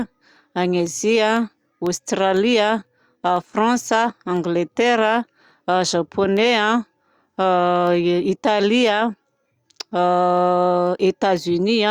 a, any Asie a, Australie a, France a, Angletera a, Japone a, Italie a, Etats Unis,